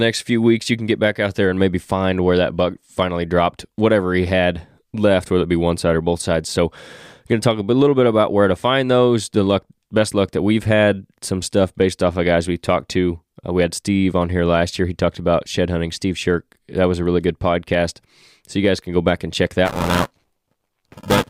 next few weeks, you can get back out there and maybe find where that buck finally dropped whatever he had left, whether it be one side or both sides. So, I'm going to talk a little bit about where to find those. The luck, best luck that we've had. Some stuff based off of guys we talked to. Uh, we had Steve on here last year. He talked about shed hunting. Steve Shirk. That was a really good podcast. So you guys can go back and check that one out. But